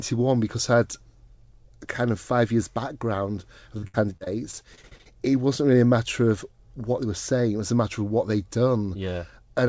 because I had kind of five years background of the candidates, it wasn't really a matter of what they were saying; it was a matter of what they'd done. Yeah, and